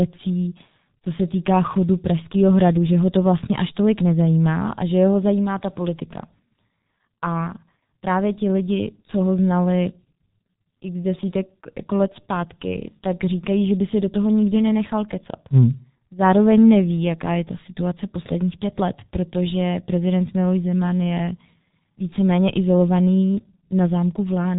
věcí, co se týká chodu Pražského hradu, že ho to vlastně až tolik nezajímá a že ho zajímá ta politika. A právě ti lidi, co ho znali x desítek jako let zpátky, tak říkají, že by si do toho nikdy nenechal kecat. Hmm. Zároveň neví, jaká je ta situace posledních pět let, protože prezident Miloš Zeman je víceméně izolovaný na zámku v